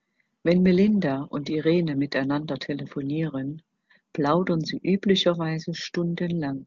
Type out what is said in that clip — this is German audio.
Wenn Melinda und Irene miteinander telefonieren, plaudern sie üblicherweise stundenlang.